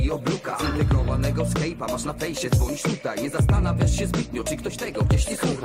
i obluka Zintegrowanego escape'a masz na fejsie, dzwonisz tutaj Nie zastanawiasz się zbytnio, czy ktoś tego gdzieś nie słucha